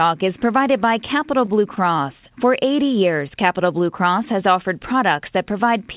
Talk is provided by Capital Blue Cross. For 80 years, Capital Blue Cross has offered products that provide